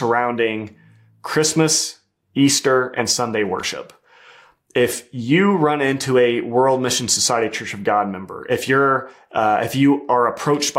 surrounding Christmas, Easter, and Sunday worship. If you run into a World Mission Society Church of God member, if you're uh, if you are approached